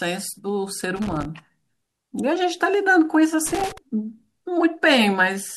senso do ser humano. E a gente está lidando com isso assim muito bem, mas